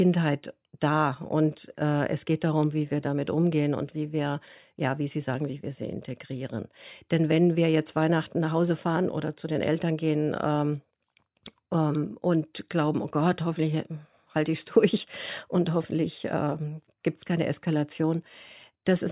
Kindheit da und äh, es geht darum, wie wir damit umgehen und wie wir, ja, wie Sie sagen, wie wir sie integrieren. Denn wenn wir jetzt Weihnachten nach Hause fahren oder zu den Eltern gehen ähm, ähm, und glauben, oh Gott, hoffentlich halte ich es durch und hoffentlich ähm, gibt es keine Eskalation. Das ist